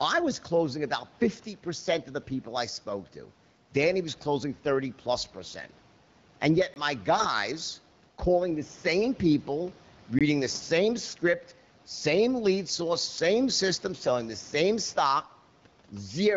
I was closing about 50% of the people I spoke to. Danny was closing 30 plus percent. And yet my guys calling the same people, reading the same script, same lead source, same system, selling the same stock, Zero,